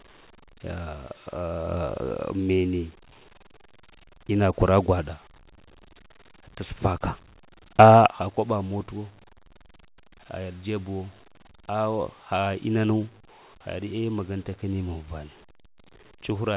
mene ma kwara gwaɗa, t’ safaka a’ ha koɓa mota wo, ha yaɗ dzebuwo a ha yaɗ ina na wo ha eh magan tekimi mun vana. Cuhura